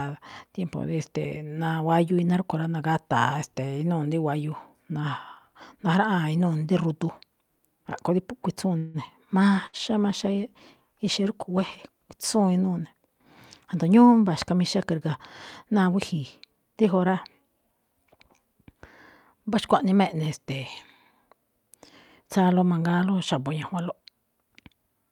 tiempo dí, e̱ste̱e̱, nawayuu iná rúꞌkho̱ rá, na̱gata̱a, e̱ste̱e̱, inúu ne dí wayuu, na- najráꞌáan inúu ne̱ dí rudu, a̱ꞌkho̱ dí phú kuitsúun ne̱, maxa, maxa ixe rúꞌkho̱ wéje̱, kuitsúun inúu ne̱, ajndo ñúú mba̱a̱ xka̱mixa kri̱ga̱ náa wíji̱i̱. Dijun rá. Mbá xkuaꞌnii máꞌ eꞌne, e̱ste̱e̱, tsáánlóꞌ mangáánló xa̱bo̱ ñajwanlóꞌ.